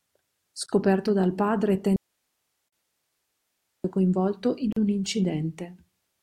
Scoperto dal padre tenta coinvolto in un incidente.